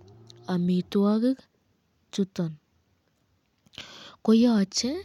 amitwogik chuton. Koyoche